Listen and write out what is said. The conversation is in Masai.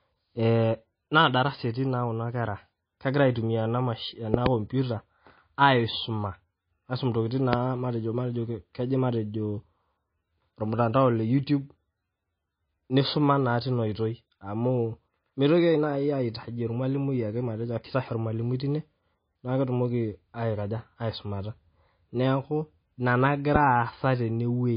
na darasa etii naa kuna kerra, kegira aitumiyaa ana nkompyuta aisuma, aisom ntokitin naa matejo olmutandao le youtube neisuma naa teina oitoi amuu meitoki naii aitaji ormwalimui ake teine naa ketumoki aikoj aisumata, naaku ina nagira aasa teneweji,